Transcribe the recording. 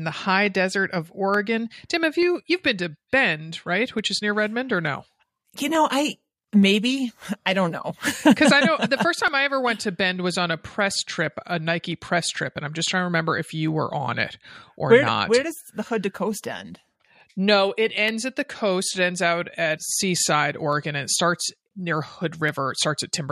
the high desert of Oregon. Dim, have you you've been to Bend, right? Which is near Redmond, or no? You know, I Maybe. I don't know. Because I know the first time I ever went to Bend was on a press trip, a Nike press trip. And I'm just trying to remember if you were on it or where, not. Where does the Hood to Coast end? No, it ends at the coast. It ends out at Seaside, Oregon, and it starts near Hood River. It starts at